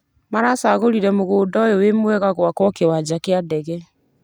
Maracagũrire mũgũnda ũyũ wĩ mwega gwakwo kĩwanja kĩa ndege